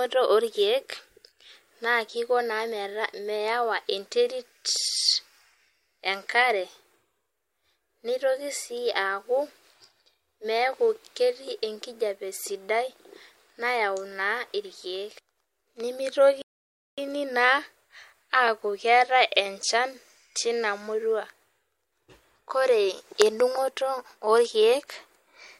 orkiek naa kiko naa mewa enterit enkare nitoki sii aaku meeku ketii enkijape sidai nayau naa irkiek ,nemitokini naa aaku keetae enchan tina murua . Ore endungoto orkiek